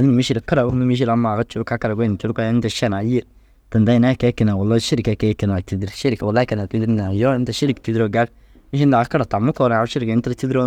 Ani mîšil kira unnu mîšil amma aga curu kakara goyindu curu kaa šen aa yîr. Tinda ini ai kee ai keenaa wulla šêrki ai kee ai keenaa tîdir šêrke wulla ai keenaa tîdir nina iyoo inta šêrki tîdiroo gali mîšil au kira tamme koore au šerki ini tira tîdiroo